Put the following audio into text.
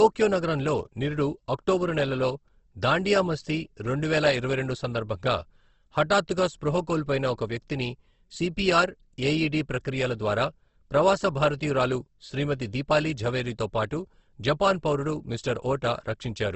Tokyo నగరంలో నిరుడు అక్టోబరు నెలలో దాండియా మస్తీ రెండువేల ఇరవై రెండు సందర్భంగా హఠాత్తుగా స్పృహ కోల్పోయిన ఒక వ్యక్తిని సీపీఆర్, ఎఇడి ప్రక్రియల ద్వారా ప్రవాస భారతీయురాలు శ్రీమతి దీపాలీ ఝవేరీతోపాటు జపాన్ పౌరుడు మిస్టర్ ఓటా రక్షించారు.